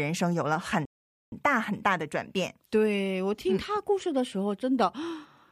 人生有了很大很大的转变。对我听他故事的时候，真的